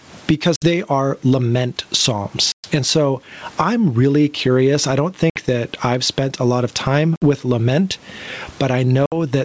because they are lament psalms. And so I'm really curious. I don't think that I've spent a lot of time with lament, but I know that